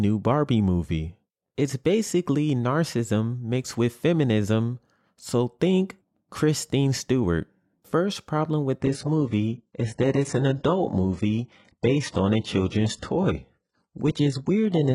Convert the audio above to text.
new Barbie movie. It's basically narcissism mixed with feminism, so think Kristen Stewart. First problem with this movie is that it's an adult movie based on a children's toy which is weird in